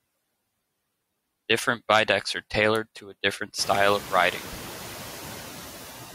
Different bidecks are tailored to a different style of riding.